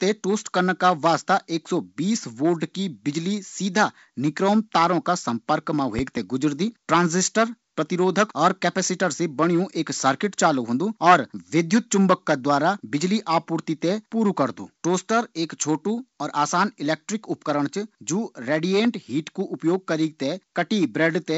ते टोस्ट कन्ना का वास्ता एक सौ बीस वोल्ट का करंट ते सीधा निकरोम तारो से दौड़ाये जांदु ट्रांरजिस्टर केपेसीटर से बंन्यु एक सर्किट एक निश्चित समय पर टोस्ट मा रखी ब्रेड़ो ते